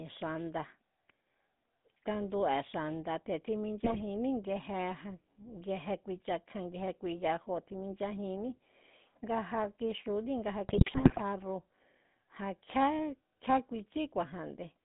xanda kandu'e xanda nde tjiminchyajíni nguije- nguije kui chakjáan nguije kui yajóo tjiminchyajíní nga ja kixuní nga ja kichjan jarru ja kjia. kjia kuichícuajande